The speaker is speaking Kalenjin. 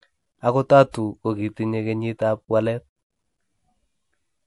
ogot Tatu, kogitinye kenyiit ap waleet